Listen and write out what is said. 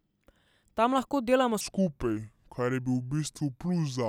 Tam lahko delamo skupaj, kar je bil v bistvu plus